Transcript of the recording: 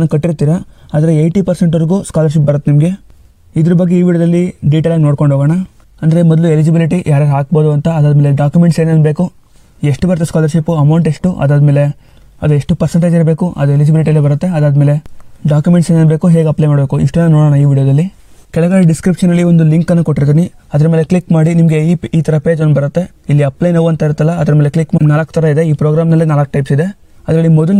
ಕಟ್ಟಿರ್ತೀರ ಆದರೆ eighty ಪರ್ಸೆಂಟ್ವರೆಗೂ scholarship ಬರುತ್ತೆ ನಿಮಗೆ ಇದ್ರ ಬಗ್ಗೆ ಈ ವಿಡಿಯೋದಲ್ಲಿ ಡೀಟೇಲಾಗಿ ನೋಡ್ಕೊಂಡು ಹೋಗೋಣ ಅಂದರೆ ಮೊದಲು ಎಲಿಜಿಬಿಲಿಟಿ ಯಾರ್ಯಾರು ಹಾಕ್ಬೋದು ಅಂತ ಅದಾದಮೇಲೆ ಡಾಕ್ಯುಮೆಂಟ್ಸ್ ಏನೇನು ಬೇಕು ಎಷ್ಟು ಬರುತ್ತೆ ಸ್ಕಾಲರ್ಶಿಪ್ಪು ಅಮೌಂಟ್ ಎಷ್ಟು ಅದಾದಮೇಲೆ ಅದು ಎಷ್ಟು ಪರ್ಸೆಂಟೇಜ್ ಇರಬೇಕು ಅದು ಎಲಿಜಿಬಿಲಿಟಿಯಲ್ಲಿ ಬರುತ್ತೆ ಅದಾದಮೇಲೆ ಡಾಕ್ಯುಮೆಂಟ್ಸ್ ಏನೇನು ಬೇಕು ಹೇಗೆ ಅಪ್ಲೈ ಮಾಡಬೇಕು ಇಷ್ಟನ್ನು ನೋಡೋಣ ಈ ವಿಡಿಯೋದಲ್ಲಿ ಕೆಳಗಡೆ ಡಿಸ್ಕ್ರಿಪ್ಷನಲ್ಲಿ ಒಂದು ಲಿಂಕನ್ನು ಕೊಟ್ಟಿರ್ತೀನಿ ಅದರ ಮೇಲೆ ಕ್ಲಿಕ್ ಮಾಡಿ ನಿಮಗೆ ಈ ಈ ಥರ ಪೇಜ್ ಒಂದು ಬರುತ್ತೆ ಇಲ್ಲಿ ಅಪ್ಲೈ ನೋವು ಅಂತ ಇರುತ್ತಲ್ಲ ಅದರ ಮೇಲೆ ಕ್ಲಿಕ್ ನಾಲ್ಕು ಥರ ಇದೆ ಈ ಪ್ರೋಗ್ರಾಮ್ನಲ್ಲೇ ನಾಲ್ಕು ಟೈಪ್ಸ್ ಇದೆ ಅದರಲ್ಲಿ ಮೊದಲನೇದು